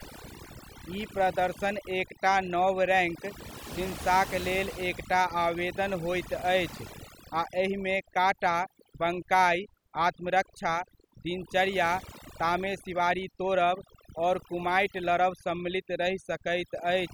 ई प्रदर्शन एकटा नव रैङ्क ,शिन्साक लेल एकटा आवेदन होइत अछि, आ एहिमे काटा, बंकाइ, आत्मरक्षा, दिनचर्या, तामेसिवारी तोड़ब और कुमाइट लड़ब सम्मिलित रहि सकैत अछि।